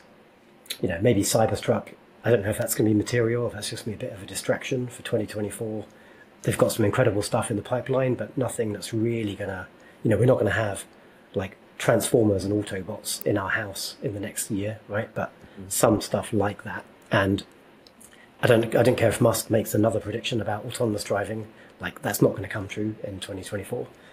you know, maybe Cybertruck. I don't know if that's going to be material, if that's just going to be a bit of a distraction for 2024. They've got some incredible stuff in the pipeline, but nothing that's really going to, you know, we're not going to have like Transformers and Autobots in our house in the next year, right? But mm-hmm. some stuff like that. And I don't, I don't care if Musk makes another prediction about autonomous driving. Like that's not going to come true in 2024.